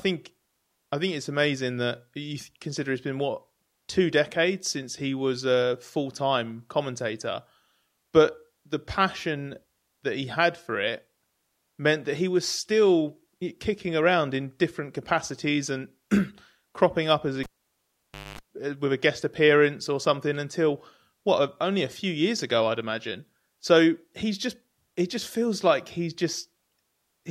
think I think it's amazing that you consider it's been what two decades since he was a full time commentator, but the passion that he had for it meant that he was still kicking around in different capacities and cropping up as a with a guest appearance or something until what only a few years ago I'd imagine. So he's just it just feels like he's just he